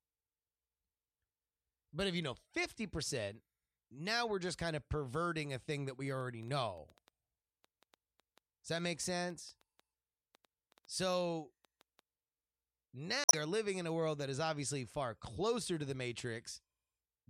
But if you know 50%, now we're just kind of perverting a thing that we already know. Does that make sense? So now are living in a world that is obviously far closer to the Matrix